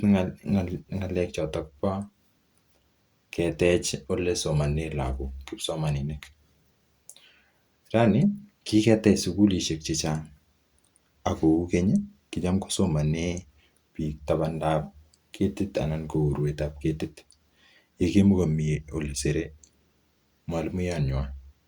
ng'alekab ketech yesomanen lakok kipsomaninik rani kiketech sikulisiek chechang akou keny kichem kosomanen biik tabandab ketit anan ko uruetab ketit yekimoko mii olesere mwalimuyanywan